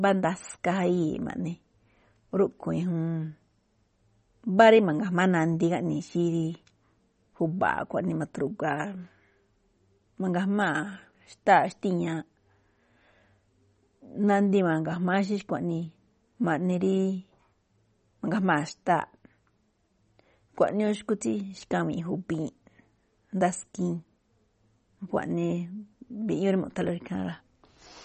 mbá ndaxkaa̱, jayii̱ ma̱ꞌne. Rúꞌkhue̱n ñajuun, mbá rí ma̱nga̱jmáá nandi gáꞌnii̱ xí rí ju̱ba̱a̱ꞌ xkuaꞌnii ma̱tru̱guaa̱, ma̱nga̱jmáa̱ xtáaꞌ xtíñaaꞌ. Nandi ma̱nga̱jmáá xí xkuaꞌnii, ma̱ꞌne rí ma̱ngajmaa̱ xtáaꞌ, xkuaꞌniúú xu̱kú tsí xkawi̱i̱nꞌ ju̱bi̱i̱nꞌ ndaskiin, xakuaꞌnii mbiꞌñúúlóꞌ rí mu̱thánlóꞌ ikháánꞌlóꞌ rá.